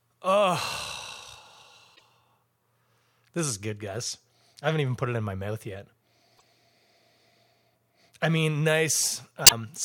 Oh. This is good, guys. I haven't even put it in my mouth yet. I mean, nice, um,